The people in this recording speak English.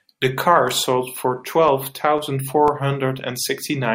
The car sold for twelve thousand four hundred and sixty nine